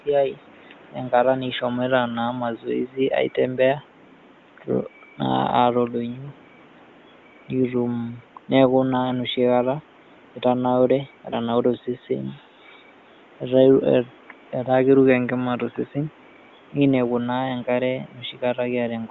siaaii, enkata nikishomoita naa mazoezi aitembea naa aar oldonyio nikitum, neaku na noshi kata nitaneure, etanaure osesen ,etaa keruko enkima to sesen neiniapu naa enkare noshi kata kiata